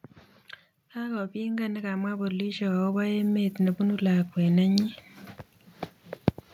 Kagopingan negamwa polishek agopo emet nepunu lakwet nenyi